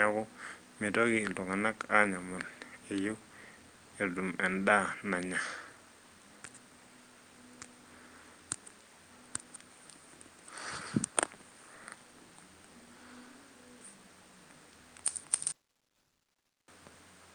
Neeku mitoki iltung'anak anyamal eyieu endaa nanya.